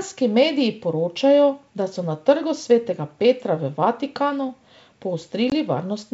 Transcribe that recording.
mediji poročajo, da so na Trgu svetega Petra v Vatikanu poostrili varnostne